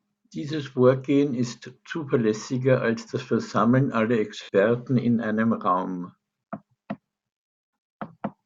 Dieses Vorgehen ist zuverlässiger als das Versammeln aller Experten in einem Raum.